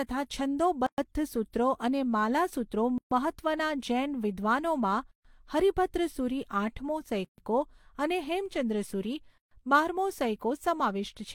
તથા છંદોબદ્ધ સુત્રો અને માલાસુત્રો મહત્ત્વના જૈન વિદ્વનોમાં હરિભદ્રસુરી આઠમો સૈકો અને હેમચંદ્ર સુરી બારમો સૈકો સમાવિષ્ટ